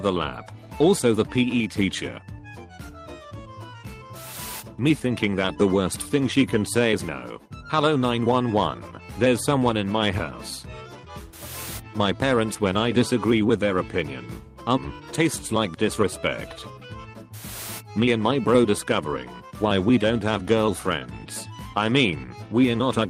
lab. Also the PE teacher. Me thinking that the worst thing she can say is no. Hello 911, there's someone in my house. My parents when I disagree with their opinion. Um, tastes like disrespect. Me and my bro discovering why we don't have girlfriends. I mean, we're not